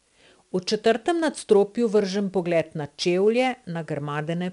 V četrtem nadstropju vržem pogled na čevlje, nagrmadene